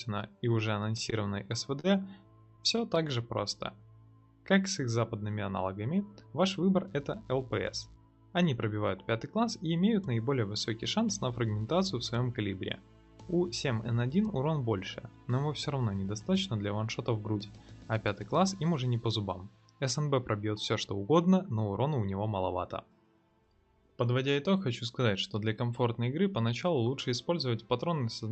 Мосина и уже анонсированной СВД все так же просто. Как с их западными аналогами, ваш выбор это ЛПС. Они пробивают пятый класс и имеют наиболее высокий шанс на фрагментацию в своем калибре. У 7N1 урон больше, но его все равно недостаточно для ваншота в грудь, а пятый класс им уже не по зубам. СНБ пробьет все что угодно, но урона у него маловато. Подводя итог, хочу сказать, что для комфортной игры поначалу лучше использовать патроны со